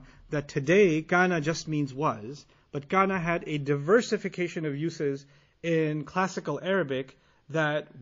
that today kana just means was, but kana had a diversification of uses in classical Arabic that